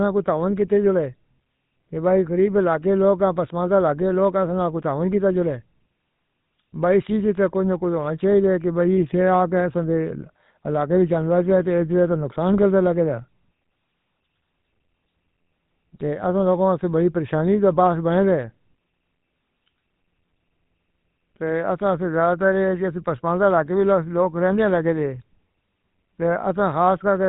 کچھ تواں دے کیتے جولھے بھائی غریب علاقے لوک پنج پرگتی علاقے لوک اسیں کچھ تواں دے کیتے جولھے۔ بھئی چیز تاں کوئی نہ کوئی ہونا چاہیدا کہ بھئی سو آ کے اسیں تے علاقے چندوار جائے تو اس طرحے تاں نقصان کردا لگدا۔ تے اصلیں تاں وڈی پریشانی تاں بات بنل اے۔ تے اسیں زیادہ تر پنج پرگتی علاقے دے لوک رہندے لگے تے۔ اسیں خاص کر کے